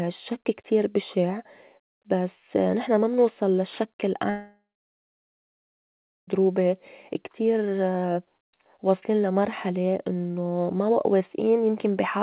الشّك كتير بشع بس نحن ما منوصل للشّك الأعمى ضروبه كتير واصلين لا مرحلة إنّو ما وئ واسئين يمكن بي